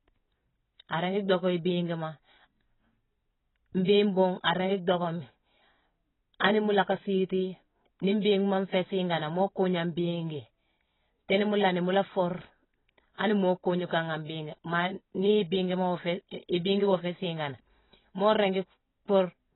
A ringi dhocka ibiigima. Ibiigi mbuugh a ringi ndognomi. Ani mu lacka siitii, nii mbiigima nféé siiganane, moo koognu an bhiigi. Tééni mu laani, mu la fuur anii moo koognu kangh an mbiigi. Maa nii ibiigima iwoo féé-ibiigima iwoo féé siiganane, moo ringi fur,